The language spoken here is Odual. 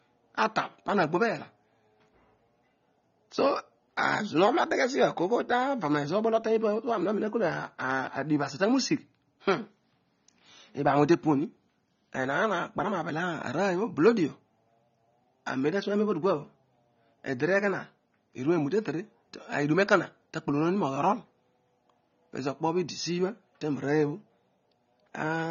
atabh pana nagho neel so ezo aani tava nezo obol oteny bapa pa ani wani nakool adiabh asia taghisigh ibaghano bho tepu ni anen olo ta ima nen opodikiiabho ediarooy ekuno erue enute tetere edun ekoma tagbunu nei noghi orol pezo okpobho idisiibha temara rooy obho tah